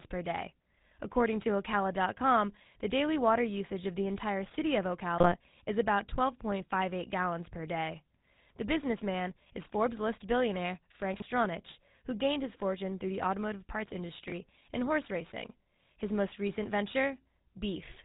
per day. According to Ocala.com, the daily water usage of the entire city of Ocala is about 12.58 gallons per day. The businessman is Forbes list billionaire Frank Stronach, who gained his fortune through the automotive parts industry and horse racing. His most recent venture? Beef.